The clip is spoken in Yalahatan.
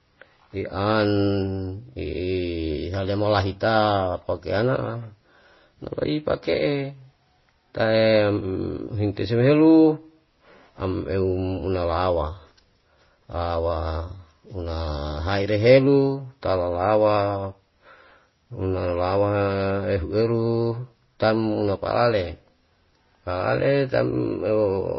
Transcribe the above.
ne an i alemolahita pakiayana, ta ipake ta'e rintisem helu, am eu hunalawa, lawa huna haire helu tala lawa unalawa ehueru tam una palale, palale tam euhae